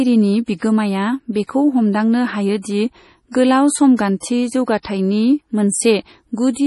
बिगोमाया बेखौ हमदांनो हायोदि गोलाव समगान्थि जौगाथाइनि मोनसे गुदि